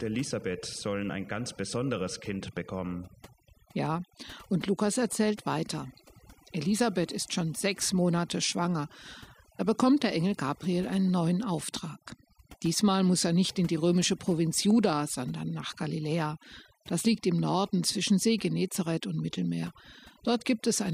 Elisabeth sollen ein ganz besonderes Kind bekommen. Ja, und Lukas erzählt weiter. Elisabeth ist schon sechs Monate schwanger. Da bekommt der Engel Gabriel einen neuen Auftrag. Diesmal muss er nicht in die römische Provinz Juda, sondern nach Galiläa. Das liegt im Norden zwischen See Genezareth und Mittelmeer. Dort gibt es eine